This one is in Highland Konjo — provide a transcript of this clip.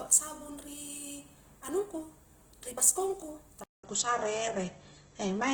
sabung ri anungku, ri baskongku tappa kusare ere,